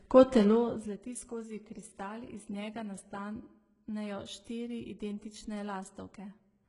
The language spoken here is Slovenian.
Ko telo zleti skozi kristal, iz njega nastanejo štiri identične lastovke.